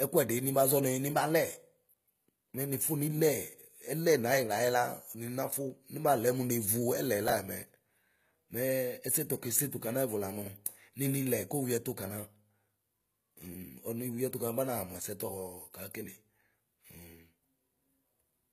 ɛkuɛdʋ nibaʒɔni nibalɛ. Ninifu nilɛ ɛlɛ nayiɣlaɛla ninafu nibalɛ mu nevu ɛlɛ lamɛ. Mɛɛ ɛsɛ tokesetu kana ɛvu la nu " pitsi" ninilɛ koyuiɛtʋ kana. Ɔniyuiɛtu kana ba naa mɛsɛ tɔɔkakele.